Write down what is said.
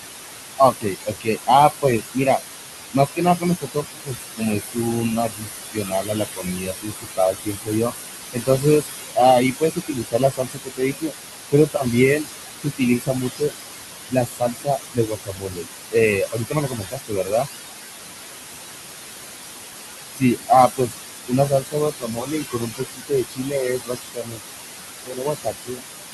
Ah, Ok, ok. Ah, pues mira, más que nada con los totopos, pues, como es un adicional a la comida principal, pienso yo. Entonces, ahí puedes utilizar la salsa que te dije, pero también se utiliza mucho la salsa de guacamole. Eh, ahorita me lo comentaste, ¿verdad? Sí, ah, pues una salsa de guacamole y con un poquito de chile es básicamente el aguacate